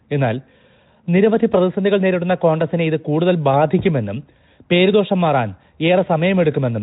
എന്നാൽ നിരവധി പ്രതിസന്ധികൾ നേരിടുന്ന കോൺഗ്രസിനെ ഇത് കൂടുതൽ ബാധിക്കുമെന്നും പേരുദോഷം മാറാൻ ഏറെ സമയമെടുക്കുമെന്നും